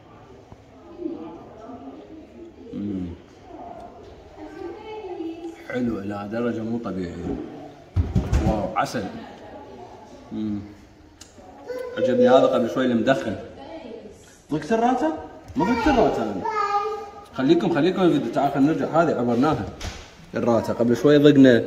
مم. حلو الى درجه مو طبيعيه واو عسل مم. عجبني هذا قبل شوي المدخن ضقت الراتب؟ ما ضقت الراتب انا خليكم خليكم الفيديو تعال خلينا نرجع هذه عبرناها الراتا قبل شوي ضقنا